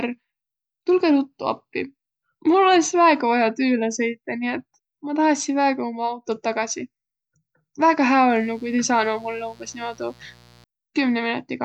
ärq. Tulgõ ruttu appi! Mul olõs väega vaja tüüle sõitaq, nii et ma tahassiq väega umma autot tagasi. Väega hää olnuq, ku ti saanuq ollaq umbõs niimoodu kümne minotigaq